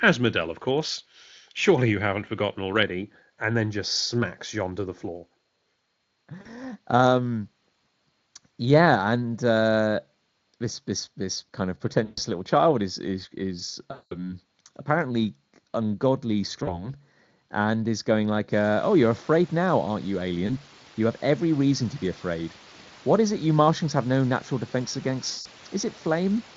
"Asmodel, of course. Surely you haven't forgotten already." And then just smacks Jean to the floor. um, yeah, and uh, this this this kind of pretentious little child is is is apparently ungodly strong, and is going like, uh, "Oh, you're afraid now, aren't you, alien? You have every reason to be afraid. What is it you Martians have no natural defense against? Is it flame?